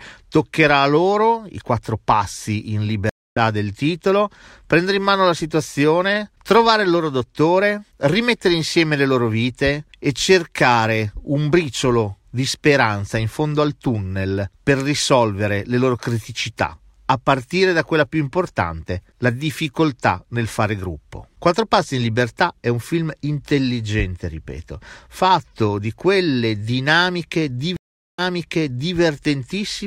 Toccherà a loro, i quattro passi in libertà del titolo, prendere in mano la situazione, trovare il loro dottore, rimettere insieme le loro vite e cercare un briciolo di speranza in fondo al tunnel per risolvere le loro criticità a partire da quella più importante, la difficoltà nel fare gruppo. Quattro passi in libertà è un film intelligente, ripeto, fatto di quelle dinamiche divertentissime